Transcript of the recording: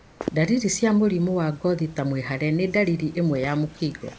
Ndaririri cia mũrimũ wa ngothi ta mwĩhare nĩ ndariri ĩmwe ya mũkingo.